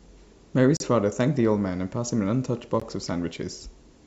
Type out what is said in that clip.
Mary's father thanked the old man and passed him an untouched box of sandwiches